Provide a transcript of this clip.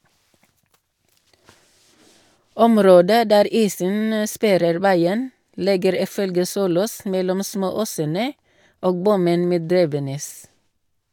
Området der isen sperrer veien ligger ifølge Solås mellom smååsene og bommen ved Drivenes.